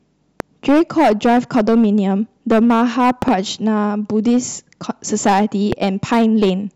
Draycott Drive Condominium The Mahaprajna Buddhist Society and Pine Lane